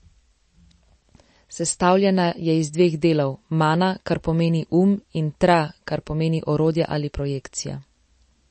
Sestavljena je iz dveh delov: 'Mana', kar pomeni um in 'Tra', kar pomeni orodje ali projekcija.